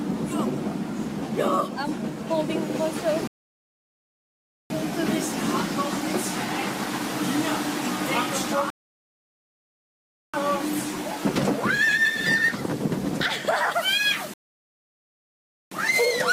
No. I'm holding myself into this.